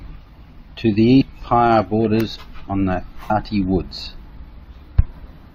To the east, Pyry borders on the Kabaty Woods.